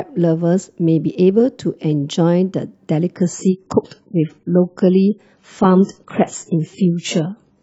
lovers may be able to enjoy the delicacy cooked with locally farmed crabs in future